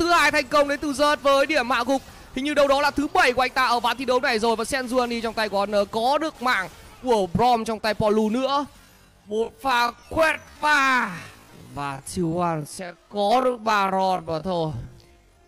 thứ hai thành công đến từ Zert với điểm hạ gục. Hình như đâu đó là thứ bảy của anh ta ở ván thi đấu này rồi và Senjuani trong tay của hắn có được mạng của Brom trong tay Polu nữa. Một pha quét ba và T1 sẽ có được ba rọt mà thôi